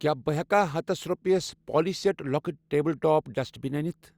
کیٛاہ بہٕ ہٮ۪کا ہتس رۄپٮ۪س پالی سٮ۪ٹ لۄکُٕٹ ٹیبٕل ٹاپ ڈسٹ بِن أنِتھ.